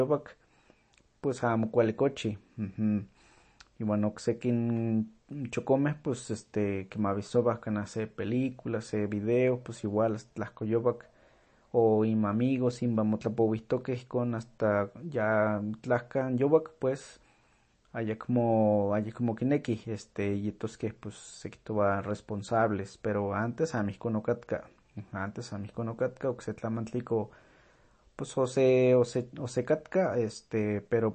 pues amo kuali kochi, iwan okseki n chokomeh pues este kimawisowah kanah se pelicula, se video, pues igual asta tlahkoyowak, o inmiamigos inwan motlapowihtokeh ihkon asta ya tlahkah, n yowak pues, ayakmo, ayekmo kinekih este yetoskeh pues sekihtowa responsables, pero antes amo ihkon okatka, aha, antes amo ihkon okatka, okse tlamantli ik o- pus- o- se- oset- osekatka este pero